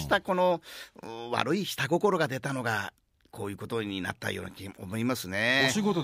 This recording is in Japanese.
したこの、悪い下心が出たのがこういうことになったような気思いますね。お仕事